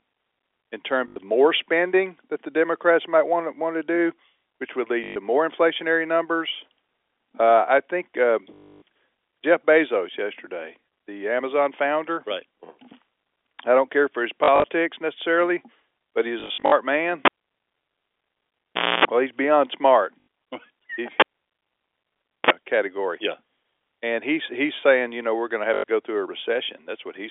in terms of more spending that the Democrats might want want to do, which would lead to more inflationary numbers. Uh, I think uh, Jeff Bezos yesterday, the Amazon founder. Right. I don't care for his politics necessarily, but he's a smart man. Well, he's beyond smart. he, category. Yeah. And he's he's saying, you know, we're going to have to go through a recession. That's what he's